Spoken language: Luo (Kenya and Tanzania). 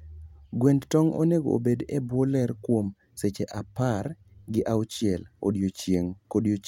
Gwend tong' onego obedo e bwo ler kuom seche apar gi auchiel odiechieng' kodiechieng'.